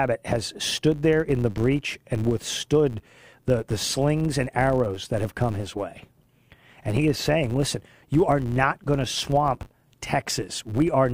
Abbott has stood there in the breach and withstood the, the slings and arrows that have come his way. And he is saying, listen, you are not going to swamp Texas. We are